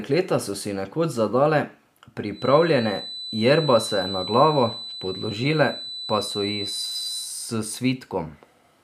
dekleta so si nekoč zadale pripravljene jerbase na glavo, podložile pa so jih s svitkom.